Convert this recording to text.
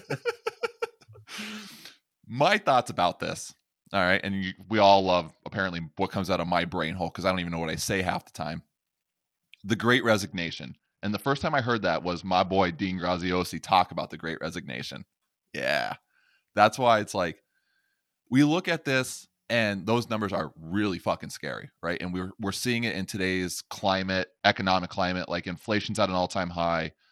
my thoughts about this. All right, and you, we all love apparently what comes out of my brain hole because I don't even know what I say half the time. The Great Resignation, and the first time I heard that was my boy Dean Graziosi talk about the Great Resignation. Yeah, that's why it's like we look at this and those numbers are really fucking scary, right? And we're we're seeing it in today's climate, economic climate, like inflation's at an all-time high.